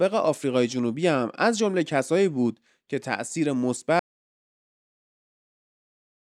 آفریقای جنوبی هم از جمله کسایی بود که تأثیر مثبت